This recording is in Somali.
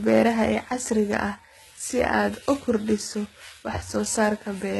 beeraha ee casriga ah si aad u kordhiso wax soo saarka